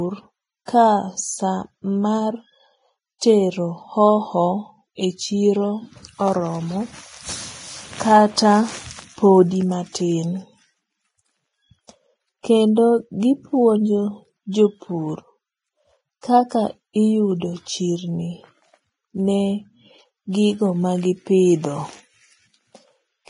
ka sa mar tero hoho e chiro oromo kata podi matin. Kendo gipuonjo jopur kaka iyudo chirni ne gigo magipidho.